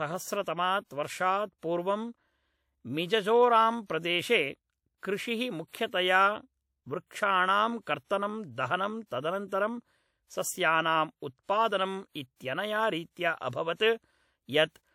वर्षात् पूर्वं मिजजोरम्प्रदेशे कृषिः मुख्यतया वृक्षाणां कर्तनं दहनं तदनन्तरं सस्यानाम् उत्पादनम् इत्यनया रीत्या अभवत् यत्